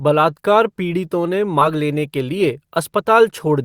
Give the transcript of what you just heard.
बलात्कार पीड़ितों ने मार्च भाग लेने के लिए अस्पताल छोड़